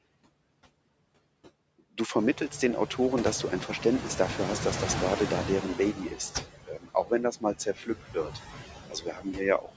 du vermittelst den Autoren, dass du ein Verständnis dafür hast, dass das gerade da deren Baby ist, ähm, auch wenn das mal zerpflückt wird. Also wir haben hier ja auch